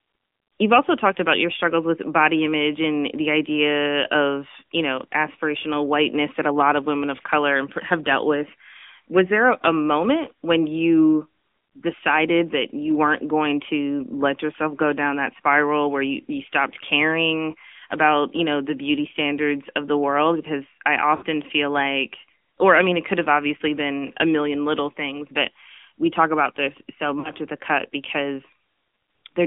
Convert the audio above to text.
You've also talked about your struggles with body image and the idea of, you know, aspirational whiteness that a lot of women of color have dealt with. Was there a moment when you decided that you weren't going to let yourself go down that spiral where you, you stopped caring about, you know, the beauty standards of the world? Because I often feel like, or I mean, it could have obviously been a million little things, but we talk about this so much at the cut because there